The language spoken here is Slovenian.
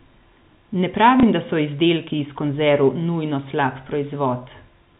Ne pravim, da so izdelki iz konzerv nujno slab proizvod.